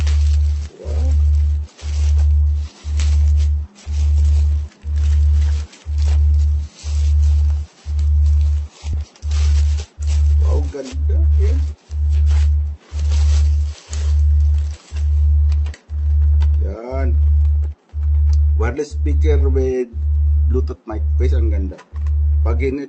wireless speaker with Bluetooth mic. Guys, ang ganda. Pag hindi